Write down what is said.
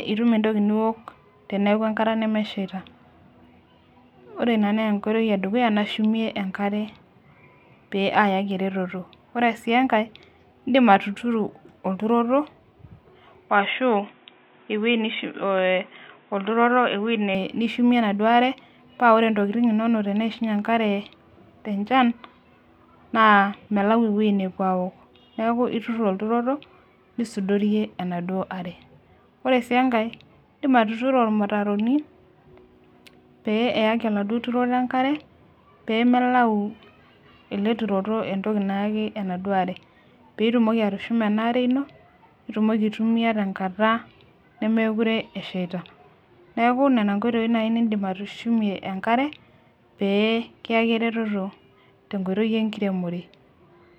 itum entoki niwok teneeku enkata nemeshaita ore ina naa enkoitoi edukuya nashumie enkare pee ayaki eretoto ore sii enkae indim atuturo olturo woashu ewueji nishu eh olturoto ewuei ne nishumie enaduo are paa ore intokiting inonok teneishunye enkare tenchan naa melau ewueji nepuo awok neeku iturr olturoto nisudorie enaduo are ore sii enkae indim atuturo irmutaroni pee eyaki oladuo turoto enkare pemelau ele turoto entoki nayaki enaduo are peitumoki atushuma ena are ino nitumoki aitumia tenkata nemekure eshaita neku nena inkoitoi naaji nindim atushumie enkare pee kiyaki eretoto tenkoitoi enkiremore.